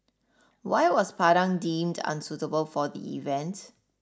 why was Padang deemed unsuitable for the event